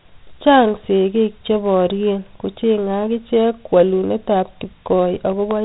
Chang segeik cheparie kochengee akichek walunet ab kipkoi akopoo